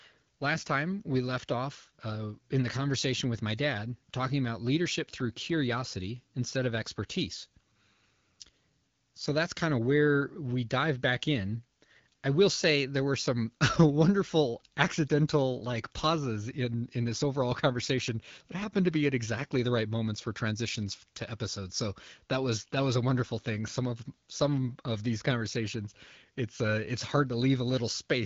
Last time we left off uh, in the conversation with my dad talking about leadership through curiosity instead of expertise. So that's kind of where we dive back in I will say there were some wonderful accidental like pauses in in this overall conversation that happened to be at exactly the right moments for transitions to episodes. So that was that was a wonderful thing. Some of some of these conversations, it's uh it's hard to leave a little space